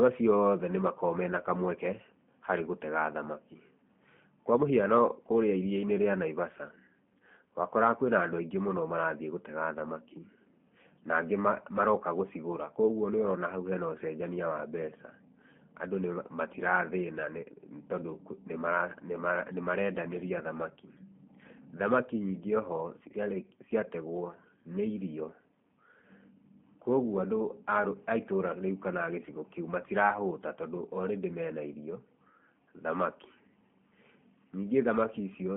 acio othe nĩmakoragwo mena kamweke harĩ gũtega thamaki. Kwamũhiano kũrĩa iria-inĩ rĩa Naivasha, wakoraga kwĩna andũ aingĩ mũno marathiĩ gũtega thamaki, nangĩ maroka gũcigũra. Kwogwo hau nĩũrona hena ũcenjania wa mbeca, andũ matirathĩna tondũ nĩmarendanĩria thamaki. Thamaki nyingĩ oho ciategwo nĩirio. Kuogwo andũ aitũũra kana gĩcigo kĩu matirahũta tondũ already mena irio, thamaki. Nyingĩ thamaki icio